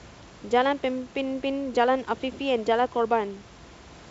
Jalan Pemimpin Jalan Afifi and Jalan Korban